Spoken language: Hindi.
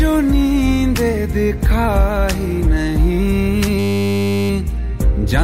जो नींद दिखा ही नहीं